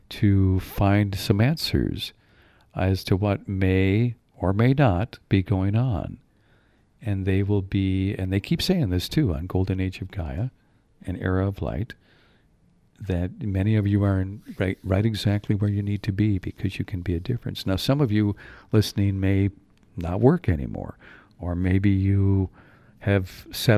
to find some answers as to what may or may not be going on. And they will be, and they keep saying this too on Golden Age of Gaia, an era of light, that many of you are in right, right exactly where you need to be because you can be a difference. Now, some of you listening may not work anymore, or maybe you have settled